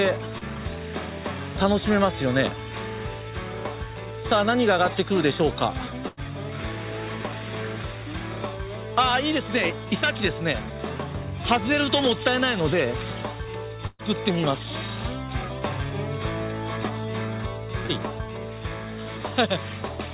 楽しめますよねさあ何が上がってくるでしょうかああいいですねイサキですね外れるともったいないのですくってみますはい